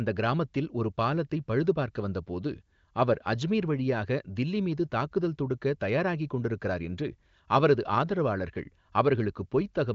அந்தக் கிராமத்தில் ஒரு பாலத்தைப் பழுதுபார்க்க வந்தபோது, அவர் அஜ்மீர் வழியாக தில்லி மீது தாக்குதல் தொடுக்கத் தயாராகிக் கொண்டிருக்கிறார் என்று அவரது ஆதரவாளர்கள் அவர்களுக்குப் பொய்த் தகவல்